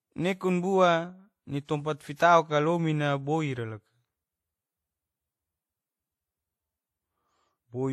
nekon bua nitompat fitauka lomina boira loka boi